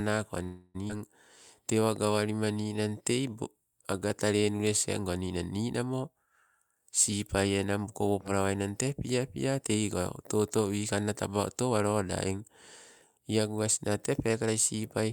nako ninang tewa gawalima ninang tei bo, agata lenules enngo ninang namo sipai enang louko wopalawainang tee piapia, teigo oto oto wikanna taba otowaloda, eng iagugas naa tee peka sipai